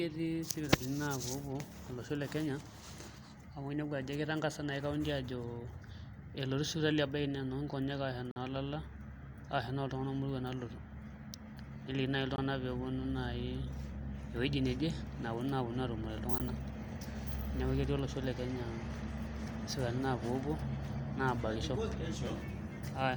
ketii sipitalini naapuopuo olosho le Kenya amu inepu ajo kitangasa naai kaunti ajo elotu sipitalini ebaiki naa enoonkonyek ashu enoolala arashu enoltung'anak moruak nalotu nelekini naai iltung'anak pee eponu naai ewueji neje naponu naai aponu aatumore iltung'anak, neeku ketii olosho le Kenya sipitalini naapuopuo naabkisho.